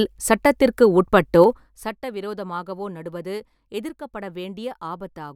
சட்டத்திற்கு உட்பட்டோ சட்டவிரோதமாகவோ நடுவது எதிர்க்கப்பட வேண்டிய ஆபத்தாகும்.